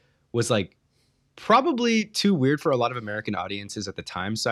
was like probably too weird for a lot of American audiences at the time. So